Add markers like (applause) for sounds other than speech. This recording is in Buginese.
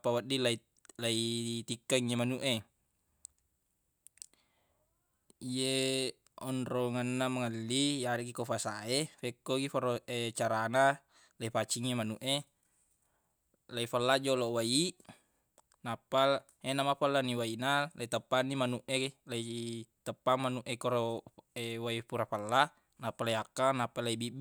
wedding lei- leitikkeng ye manuq e ye onrongenna melli yareggi ko fasa e fekko gi fa ro (hesitation) carana leifaccingi ye manuq e leifellang joloq wai nappa ye mafella ni wai na leiteppanni manuq e leiteppang manuq e koro (hesitation) wai fura fella nappa leiyakka nappa leibibbiq